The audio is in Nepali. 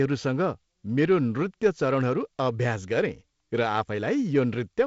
मेरो नृत्य चरणहरू अभ्यास गरेँ र आफैलाई यो नृत्य